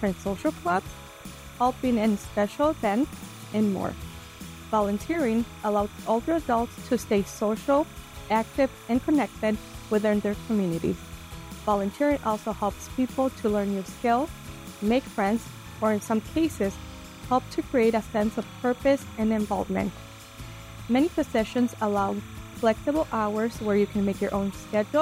social clubs, helping in special events, and more. Volunteering allows older adults to stay social, active, and connected within their communities. Volunteering also helps people to learn new skills, make friends, or in some cases, help to create a sense of purpose and involvement. Many positions allow flexible hours where you can make your own schedule.